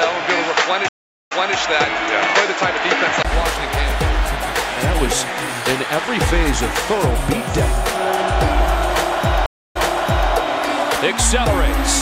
and be able to replenish that yeah. play the type of defense like Washington can. that was in every phase a thorough beatdown. Accelerates.